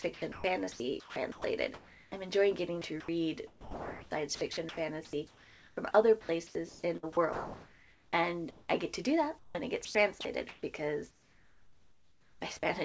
fiction fantasy translated. I'm enjoying getting to read more science fiction fantasy from other places in the world, and I get to do that when it gets translated because my Spanish